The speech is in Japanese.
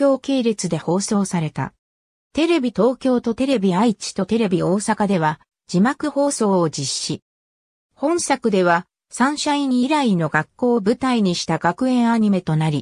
京系列で放送された。テレビ東京とテレビ愛知とテレビ大阪では、字幕放送を実施。本作では、サンシャイン以来の学校を舞台にした学園アニメとなり、